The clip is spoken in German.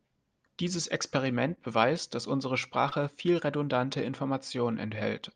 Dieses Experiment beweist, dass unsere Sprache viel redundante Information enthält.